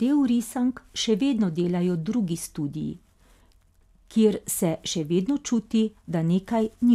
del risank še vedno delajo drugi studii, kjer se še vedno čuti, da nekaj ni